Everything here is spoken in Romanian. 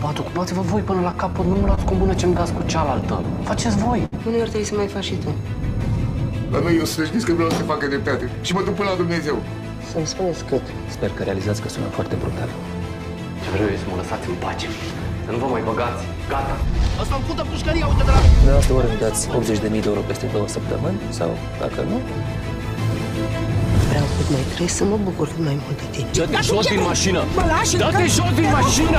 ocupați, ocupați-vă voi până la capăt. nu mă luați cu bună ce-mi dați cu cealaltă. Faceți voi. Uneori trebuie să mai faci și tu. Dar noi eu să știți că vreau să facă dreptate. Și mă duc până la Dumnezeu. Să-mi spuneți cât. Sper că realizați că sună foarte brutal. Ce vreau să mă lăsați în pace. Să nu vă mai băgați. Gata. Asta îmi pută pușcăria, uite de la... Dumneavoastră ori îmi dați 80.000 de euro peste două săptămâni sau, dacă nu, cât mai trăiesc să mă bucur cât mai mult de tine. Dă-te jos din mașină! Mă lași! Dă-te jos din mașină!